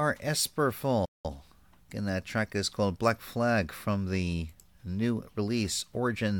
are Esperfall. And that track is called Black Flag from the new release Origins